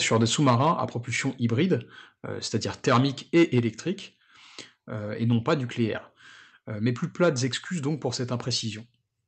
sur des sous-marins à propulsion hybride, c'est-à-dire thermique et électrique, et non pas nucléaire. mais plus plates excuses donc pour cette imprécision.